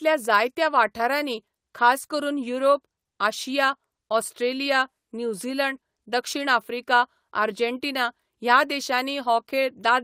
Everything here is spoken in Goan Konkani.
जायत्या वाठारांनी, खास करून युरोप, आशिया, ऑस्ट्रेलिया, न्यूझीलंड, दक्षिण आफ्रिका, आर्जेन्टिना ह्या देशांनी हो खेळ दादले